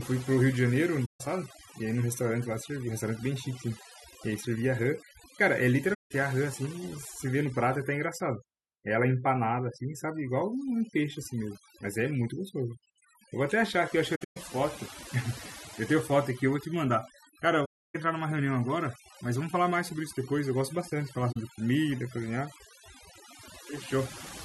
fui pro Rio de Janeiro ano passado, e aí num restaurante lá servia, restaurante bem chique, sim. E aí servia rã. Cara, é literalmente é a rã, assim, você vê no prato é até engraçado. É Ela empanada, assim, sabe? Igual um um peixe, assim mesmo. Mas é muito gostoso. Eu vou até achar aqui, eu acho que eu tenho foto. Eu tenho foto aqui, eu vou te mandar. Cara, eu entrar numa reunião agora, mas vamos falar mais sobre isso depois. Eu gosto bastante de falar sobre comida, cozinhar. Fechou.